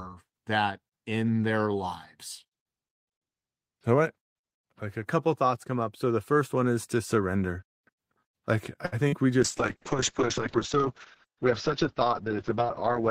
that in their lives? So what? Like a couple thoughts come up. So the first one is to surrender. Like I think we just like push, push. Like we're so we have such a thought that it's about our way